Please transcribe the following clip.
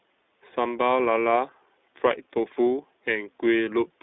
Sambal Lala Fried Tofu and Kueh Lopes